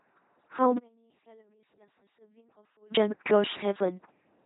how many calories does a serving of Rogan Josh have